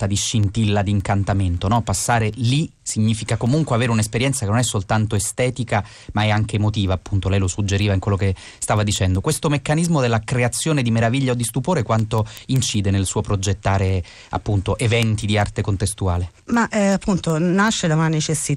di scintilla di incantamento, no? passare lì significa comunque avere un'esperienza che non è soltanto estetica ma è anche emotiva, appunto lei lo suggeriva in quello che stava dicendo. Questo meccanismo della creazione di meraviglia o di stupore quanto incide nel suo progettare appunto eventi di arte contestuale? Ma eh, appunto nasce da una necessità,